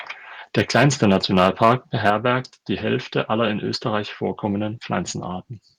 Der kleinste Nationalpark beherbergt die Hälfte aller in Österreich vorkommenden Pflanzenarten.